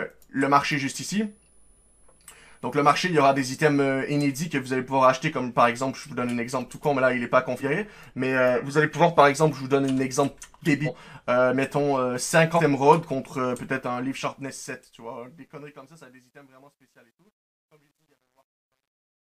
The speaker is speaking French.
le marché juste ici. Donc le marché, il y aura des items euh, inédits que vous allez pouvoir acheter, comme par exemple, je vous donne un exemple tout con, mais là il n'est pas configuré. Mais euh, vous allez pouvoir, par exemple, je vous donne un exemple débile, bon, euh, mettons 50 émeraudes contre peut-être un Leaf sharpness 7, tu vois. Des conneries comme ça, ça a des items vraiment spéciaux et tout. Comme j'ai dit, il y avait le warp tutoriel si on voulait